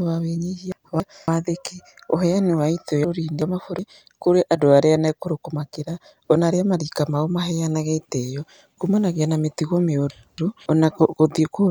wa wĩnyihia, wathĩki, ũheani wa itĩo mabũrũri-inĩ kũrĩ andũ arĩa akũrũ kũmakĩra, ona arĩa a marika mao maheanage itĩo, kumanagia na mĩtugo mĩũru, ona gũthiĩ